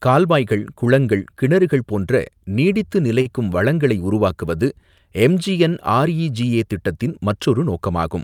கால்வாய்கள், குளங்கள், கிணறுகள் போன்ற நீடித்து நிலைக்கும் வளங்களை உருவாக்குவது எம்ஜிஎன்ஆர்இஜிஏ திட்டத்தின் மற்றொரு நோக்கமாகும்.